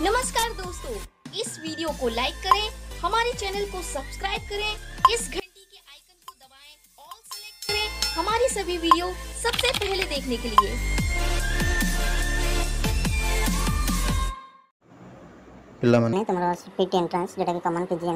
नमस्कार दोस्तों इस वीडियो को लाइक करें हमारे चैनल को सब्सक्राइब करें इस घंटी के आइकन को दबाएं ऑल सेलेक्ट करें सभी वीडियो सबसे पहले देखने के लिए पाने तुम पी टी एंट्रान्स जोटा कि कमन पी जी